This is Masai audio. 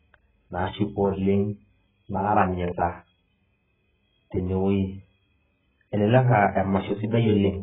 nashipa oleng, naranyita tenewoi. Elelek ah emasho sidai oleng.